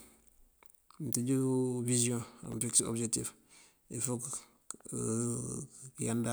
Mënţíj uwisoŋ amëfikësër obësekëtif fok këyandar